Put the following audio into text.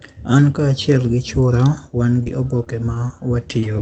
An kaachiel gi chwora wan gi oboke ma watiyogo.